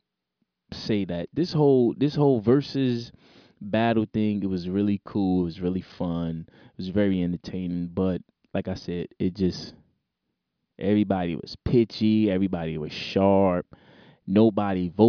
say that this whole this whole Verzuz battle thing, it was really cool, it was really fun, it was very entertaining, but like I said, it just everybody was pitchy, everybody was sharp, nobody